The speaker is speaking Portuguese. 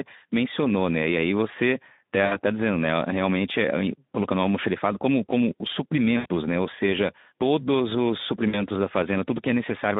mencionou, né? E aí você tá, tá dizendo, né? Realmente eh, colocando o almoxarifado como, como suprimentos, né? Ou seja, todos os suprimentos da fazenda, tudo que é necessário